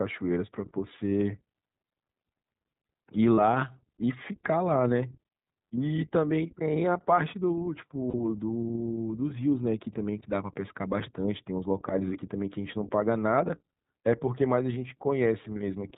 cachoeiras para você ir lá e ficar lá, né? E também tem a parte do, tipo, do, dos rios, né? Que também que dá pra pescar bastante. Tem uns locais aqui também que a gente não paga nada. É porque mais a gente conhece mesmo aqui,